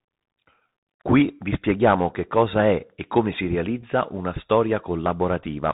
Qui vi spieghiamo che cosa è e come si realizza una storia collaborativa.